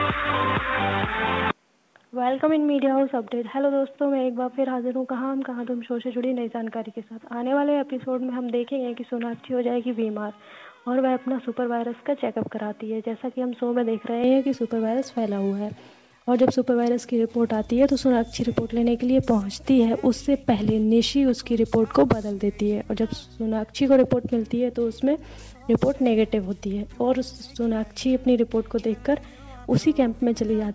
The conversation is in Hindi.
welcome in media house update hello दोस्तों मैं एक बार फिर हाजिर हूँ कहाँ हम कहाँ तुम शो से जुड़ी नई जानकारी के साथ आने वाले एपिसोड में हम देखेंगे कि सोनाक्षी हो जाएगी बीमार और वह अपना सुपर वायरस का चेकअप कराती है जैसा कि हम शो में देख रहे हैं कि सुपर वायरस फैला हुआ है और जब सुपर वायरस की रिपोर्ट आती है तो सोनाक्षी रिपोर्ट लेने के लिए पहुँचती है उससे पहले निशी उसकी रिपोर्ट को बदल देती है और जब सोनाक्षी को रिपोर्ट मिलती है तो उसमें रिपोर्ट नेगेटिव होती है और सोनाक्षी अपनी रिपोर्ट को देखकर उसी कैंप में चली जाती